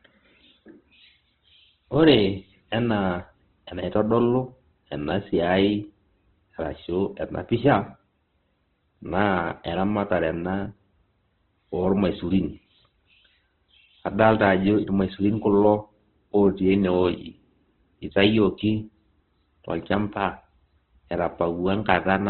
Ore enaa enaitodolu enasiai arashu enapisha, naa eramatare ena ormaisurin. Adalta ajo irmaisurin kulo otii enewoi. Itayioki tolchamba, etabaua enkata